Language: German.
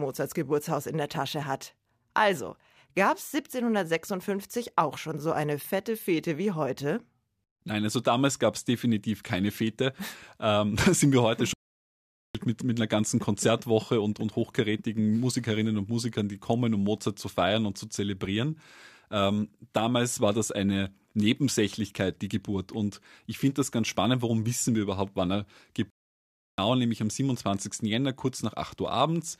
Mozarts Geburtshaus in der Tasche hat? Also, gab es 1756 auch schon so eine fette Fete wie heute? Nein, also damals gab es definitiv keine Fete. Ähm, da sind wir heute schon mit, mit einer ganzen Konzertwoche und, und hochkarätigen Musikerinnen und Musikern, die kommen, um Mozart zu feiern und zu zelebrieren. Ähm, damals war das eine Nebensächlichkeit, die Geburt. Und ich finde das ganz spannend, warum wissen wir überhaupt, wann er geboren genau, nämlich am 27. Jänner, kurz nach 8 Uhr abends.